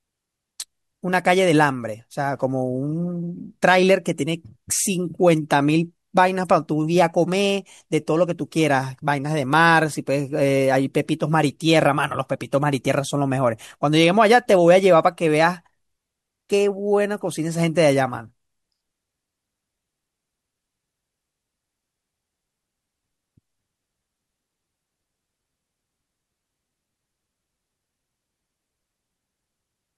una calle del hambre, o sea, como un tráiler que tiene cincuenta mil vainas para tu día comer, de todo lo que tú quieras, vainas de mar, si puedes, eh, hay pepitos mar y tierra, mano, los pepitos mar y tierra son los mejores. Cuando lleguemos allá te voy a llevar para que veas qué buena cocina esa gente de allá, mano.